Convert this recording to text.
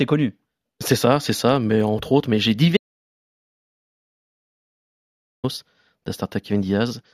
t'ai connu. C'est ça, c'est ça, mais entre autres, mais j'ai diverses Lusitanos, start-up Kevin Diaz,